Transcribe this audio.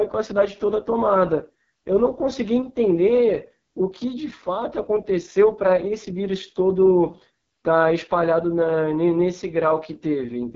e com a cidade toda tomada. Eu não consegui entender o que de fato aconteceu para esse vírus todo estar tá espalhado na, ne- nesse grau que teve,